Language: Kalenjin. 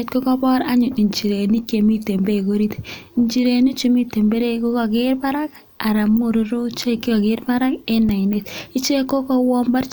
kokobor anyun inchirenik che miten beek orit, inchirenik chu miten beek ko kaker barak anan mororochik che kaker barak eng oinet ichegek ko uo